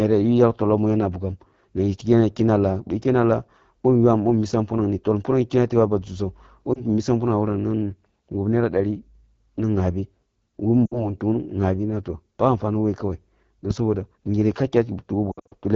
meri ni yu yak toloh nya bugham niyi tighe kenna lah bwoi kenna lah bon ywam bon misam mufunang ni tol mufunang niyi kene tikbam ah ba dusoh bon misam mufunana ah waram nan wup naira dari nan ghabi nan wuo tungnung na toh, pak anfani woyi kawai don saboda yire ka da tuku toleh